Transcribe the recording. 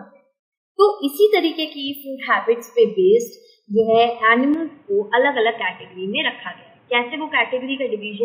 खाते हैं तो इसी तरीके की फूड हैबिट्स पे बेस्ड जो है एनिमल्स को अलग अलग कैटेगरी में रखा गया कैसे वो कैटेगरी का डिवीजन